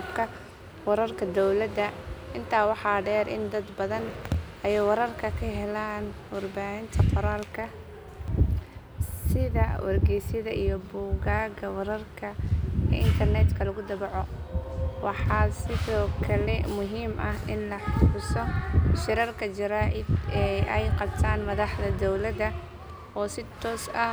shacabka wararka dowladda. Intaa waxaa dheer in dad badan ay wararka ka helaan warbaahinta qoraalka ah sida wargaysyada iyo bogagga wararka ee internetka lagu daabaco. Waxaa sidoo kale muhiim ah in la xuso shirarka jaraa'id ee ay qabtaan madaxda dowladda oo si toos ah